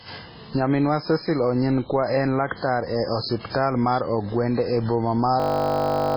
Nyaminwa Cecil Onyinkwa en laktar e osiptal mar ogwende e boma mar Bukavu.